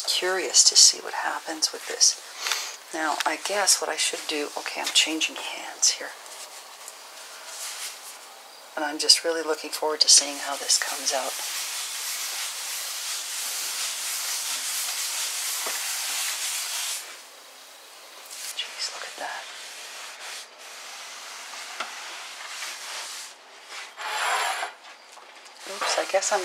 curious to see what happens with this. Now, I guess what I should do... Okay, I'm changing hands here. And I'm just really looking forward to seeing how this comes out. that. Oops, I guess I'm